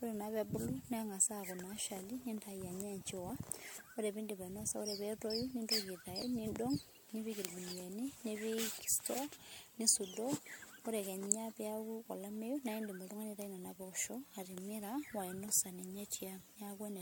ore naa peebulu neng'asa aaku naashali nitayu anya enchowa ore piidip ainasa ore peetoyu nintoki aitayu niidong' nipik ilguniyani nipik cs[store]cs nisudoo oe keenya peeku olameyu naidim oltung'ani aitayu nena poosho atimira ashu ainasa ninye tiang' neeku